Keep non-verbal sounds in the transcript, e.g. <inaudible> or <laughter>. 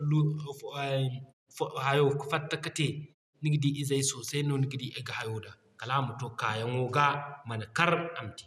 <unintelligible> ka fatta ka te, niga di izey sosai no niga di i ga hayo da kala ama to k'a yaŋo ga man kar ama te.